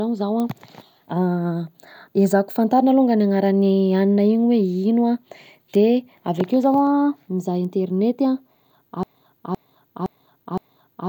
antragno zaho hezahako fantarina alonga anaran'ny hanina iny hoe ino an, de avekeo zaho an, mizaha internet an,